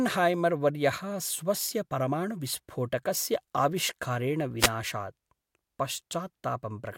ओपेन्हैमर्वर्यः स्वस्य परमाणुविस्फोटकस्य आविष्कारेण विनाशात् पश्चात्तापं